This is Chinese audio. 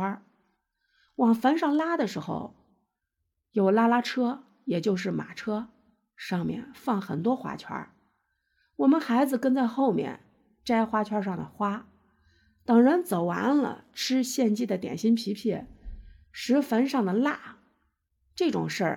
儿。往坟上拉的时候，有拉拉车，也就是马车，上面放很多花圈我们孩子跟在后面摘花圈上的花，等人走完了，吃献祭的点心皮皮，拾坟上的蜡。这种事